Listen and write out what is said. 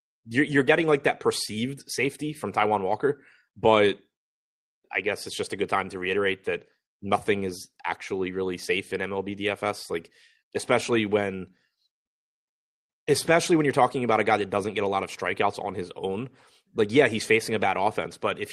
you're, you're getting like that perceived safety from Taijuan Walker, but I guess it's just a good time to reiterate that nothing is actually really safe in MLB DFS, like especially when especially when you're talking about a guy that doesn't get a lot of strikeouts on his own. Like, yeah, he's facing a bad offense, but if